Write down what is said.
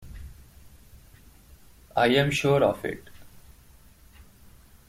I am sure of it.